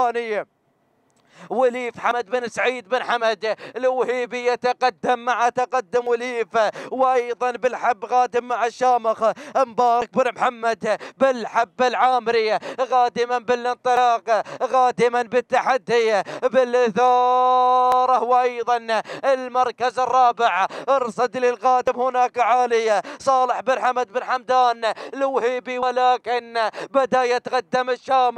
الثاني وليف حمد بن سعيد بن حمد الوهيبي يتقدم مع تقدم وليف وايضا بالحب غادم مع الشامخ مبارك بن محمد بالحب العامري غادما بالانطلاق غادما بالتحدي بالاثاره وايضا المركز الرابع ارصد للقادم هناك عاليه صالح بن حمد بن حمدان الوهيبي ولكن بدا يتقدم الشامخ